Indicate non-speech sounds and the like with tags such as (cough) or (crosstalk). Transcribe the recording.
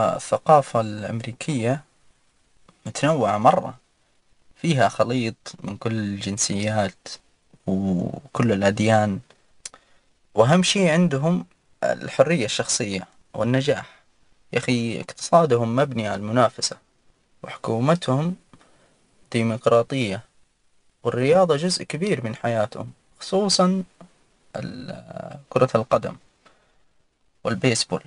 الثقافة الأمريكية متنوعة مرة فيها خليط من كل الجنسيات و وكل الأديان، (hesitation) وأهم شي عندهم الحرية الشخصية والنجاح، يا أخي اقتصادهم مبني على المنافسة وحكومتهم، ديمقراطية، والرياضة جزء كبير من حياتهم، خصوصا ال (hesitation) كرة القدم، والباسبول.